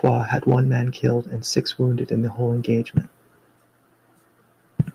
had one man killed and six wounded in the whole engagement.